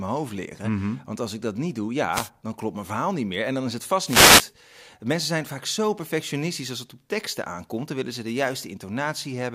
mijn hoofd leren. Mhm. Want als ik dat niet doe, ja, dan klopt mijn verhaal niet meer. En dan is het vast niet goed. Mensen zijn vaak zo perfectionistisch als het op teksten aankomt. Dan willen ze de juiste intonatie hebben,